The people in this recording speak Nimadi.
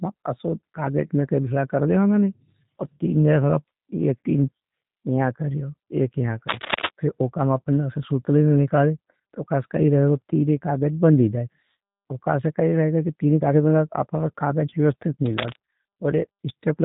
असो कागय के नग भिखळा कर देवाना नहीं, और तीन जाएँ सराप, ये एक तीन यहाँ कर जाएँ, एक यहाँ कर जाएँ। फिर वो काम अपना से सूतले ने निकाले, तो कास कही रहे वो तीने कागय के बंदी जाएं। वो कास कही रहे कि तीने कागय के बंदी